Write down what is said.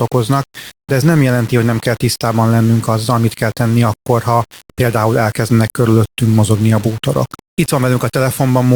okoznak, de ez nem jelenti, hogy nem kell tisztában lennünk azzal, amit kell tenni akkor, ha például elkezdenek körülöttünk mozogni a bútorok. Itt van velünk a telefonban